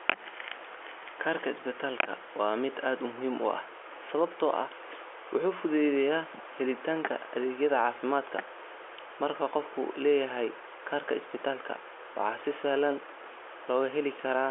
Kaarka isbitaalka waa mid aad u muhiim ah sababtoo ah wuxuu fududeeyaa helitaanka adeegyada caafimaad. Marka qofku leeyahay kaarka isbitaalka, waxaa si sahlan looga heli karaa